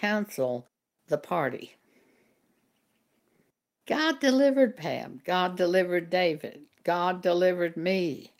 cancel the party. God delivered Pam. God delivered David. God delivered me.